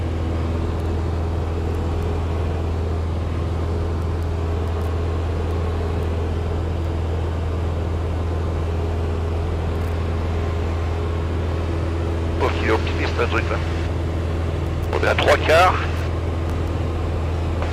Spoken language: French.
Ok, optimiste un truc là. Hein. On est à trois quarts.